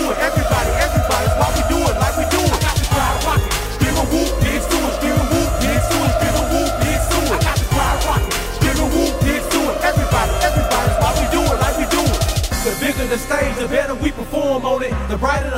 the better we perform on it. The brighter the